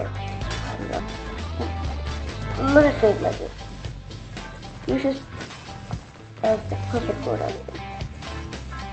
hiding on Another trade message. Use this the perfect word on it.